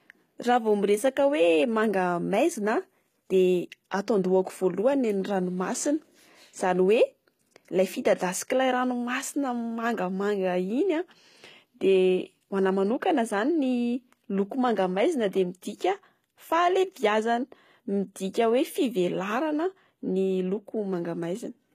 Raha vao miresaka hoe manga maizina dia ato andohako voalohany ny ranomasina. Izany hoe ilay fidadasik'ilay ranomasina mangamanga iny a. De ho anà manokana izany ny loko manga maizina dia midika falebiazana. Midika hoe fivelarana ny loko manga maizina.